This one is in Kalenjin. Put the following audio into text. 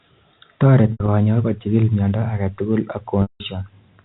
toreti konyoik kochikil miondo agetugul ak conditions